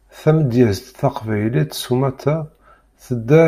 Tamedyazt taqbaylit sumata tedder